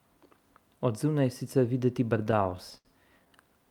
Od zunaj je sicer videti brdavs,